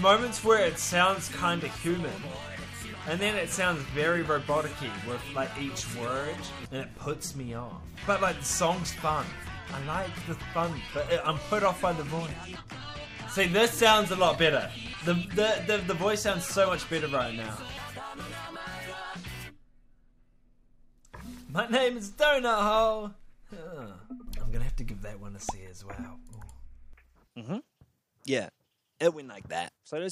moments where it sounds kinda human. And then it sounds very robotic with like each word, and it puts me off. But like the song's fun. I like the fun, but I'm put off by the voice. See, this sounds a lot better. The, the, the, the voice sounds so much better right now. My name is Donut Hole. Oh, I'm gonna have to give that one a C as well. Ooh. Mhm. Yeah, it went like that. So let's